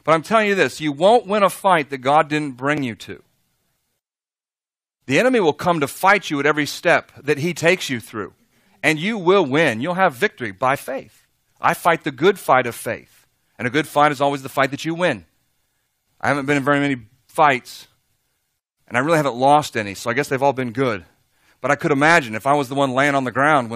But I'm telling you this you won't win a fight that God didn't bring you to. The enemy will come to fight you at every step that he takes you through, and you will win. You'll have victory by faith. I fight the good fight of faith, and a good fight is always the fight that you win. I haven't been in very many fights, and I really haven't lost any, so I guess they've all been good. But I could imagine if I was the one laying on the ground when